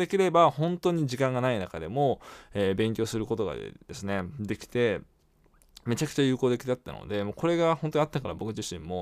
できれば本当に時間がない中でも、えー、勉強することがですね、できて、めちゃくちゃ有効的だったので、もうこれが本当にあったから僕自身も